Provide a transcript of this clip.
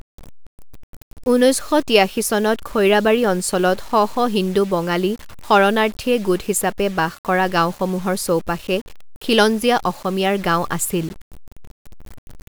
ঊনৈছ শ তিয়াশী চনত খৈৰাবাৰী অঞ্চলত শ শ হিন্দু বঙালী শৰণাৰ্থীয়ে গোট হিচাপে বাস কৰা গাঁওসমূহৰ চৌপাশে খিলঞ্জীয়া অসমীয়াৰ গাঁও আছিল।